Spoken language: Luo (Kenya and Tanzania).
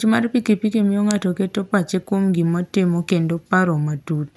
mar pikipiki miyo ng'ato keto pache kuom gima otimo kendo paro matut.